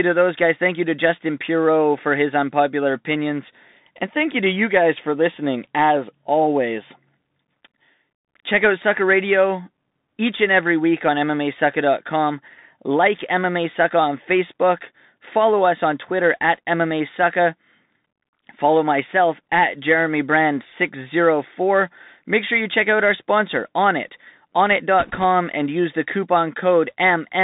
to those guys. Thank you to Justin Puro for his unpopular opinions. And thank you to you guys for listening, as always. Check out Sucka Radio each and every week on MMASucka.com. Like MMA Sucka on Facebook. Follow us on Twitter at MMA Sucka. Follow myself at Jeremy Brand 604. Make sure you check out our sponsor, Onnit onnit.com and use the coupon code